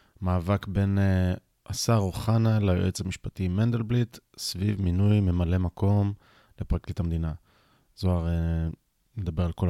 מאבק בין uh, השר אוחנה ליועץ המשפטי מנדלבליט סביב מינוי ממלא מקום לפרקליט המדינה. זוהר uh, מדבר על כל